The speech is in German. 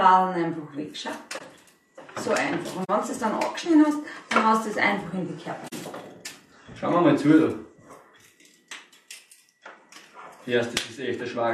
Blasen einfach weg. Schau. So einfach. Und wenn du das dann angeschnitten hast, dann hast du es einfach in die Kerbe. Schauen wir mal zu. Da. Erst, das ist echt eine schwere